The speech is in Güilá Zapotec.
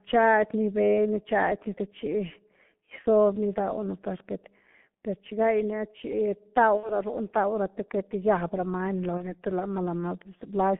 tchady ni, gibé ni chady ni te chi zob ni gidaw nú par queity, per chi gái, chi taw ra runy, taw ra te queity giab ra many lony, te lama-lama za blazy